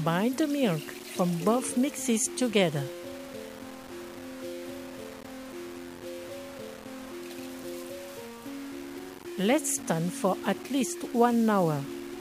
combine the milk from both mixes together. Let's stand for at least one hour.